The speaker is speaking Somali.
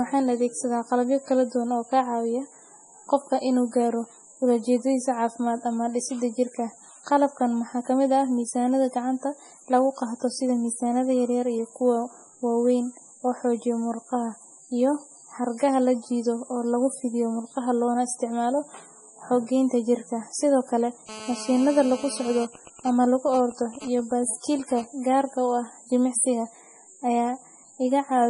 waxaan adeegsadaa qalabyo kala duwan oo ka caawiya qofka inuu gaaro ulajeedadiisa caafimaad ama dhisidda jirka. Qalabkan waxaa ka mid ah miisaannada gacanta lagu qaato sida miisaanada yaryar iyo kuwa waaweyn oo xoojiya murqaha, iyo xargaha la jiido oo lagu fidiyo murqaha loona isticmaalo xoogeynta jirka. Sidoo kale, mashiinnada lagu socdo ama lagu ordo iyo baaskiilka gaarka u ah jimicsiga ayaa kaa caawinaya